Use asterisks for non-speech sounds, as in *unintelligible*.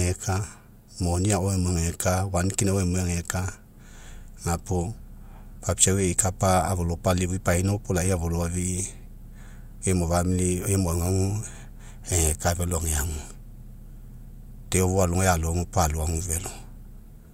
ageka, moni agao emuai ageka, *unintelligible* kina agao emuai ageka, gapuo papiau eikapa afolopalifua, painao opolai afoafi'i, oiemu *unintelligible* emu aguagu ake velo ageagu. Deo fou alogai aloagu puo aloagu velo.